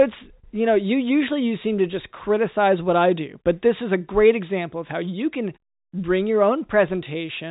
it's you know, you usually you seem to just criticize what I do, but this is a great example of how you can bring your own presentation.